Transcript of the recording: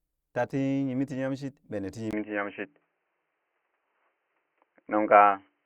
taa ti yimi ti yamshit bene ti yimi ti yamshit, nungka